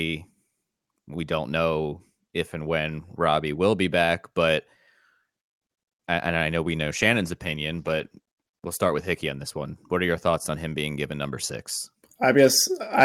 we don't know if and when Robbie will be back, but and I know we know Shannon's opinion, but we'll start with Hickey on this one. What are your thoughts on him being given number six? I guess I